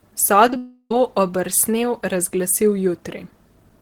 Sodbo bo Obersnel razglasil jutri.